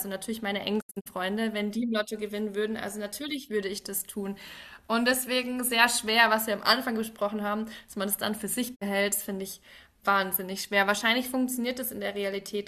natürlich meine engsten Freunde, wenn die im Lotto gewinnen würden, also natürlich würde ich das tun. Und deswegen sehr schwer, was wir am Anfang besprochen haben, dass man das dann für sich behält, das finde ich wahnsinnig schwer. Wahrscheinlich funktioniert das in der Realität